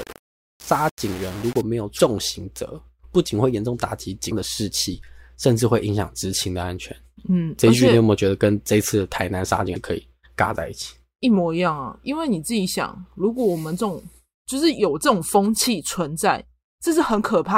人，杀警人如果没有处重刑责，不仅会严重打击警的士气。甚至会影响执勤的安全。嗯，这一句你有没有觉得跟这次台南杀警可以嘎在一起？一模一样啊！因为你自己想，如果我们这种就是有这种风气存在，这是很可怕